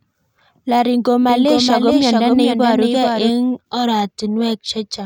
Laryngomalacia ko miondo neiparukei eng'oratinwek chechang'